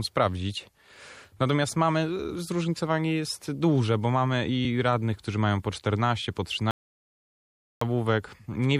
sprawdzić. Natomiast mamy, zróżnicowanie jest duże, bo mamy i radnych, którzy mają po 14, po 13 podstawówek. Mniej